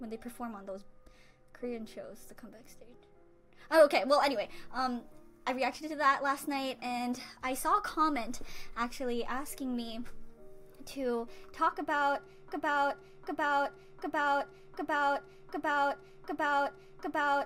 when they perform on those Korean shows, the comeback stage? Oh, okay. Well, anyway, um, I reacted to that last night and I saw a comment actually asking me to talk about